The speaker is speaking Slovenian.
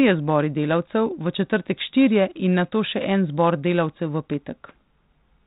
trije zbori delavcev, v četrtek štirje in nato še en zbor delavcev v petek.